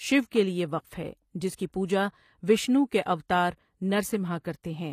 شیو کے لیے وقف ہے جس کی پوجا وشنو کے اوتار نرسمہا کرتے ہیں۔